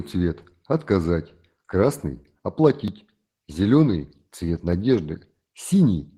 цвет - "отказать", красный - "оплатить", зеленый - цвет надежды, синий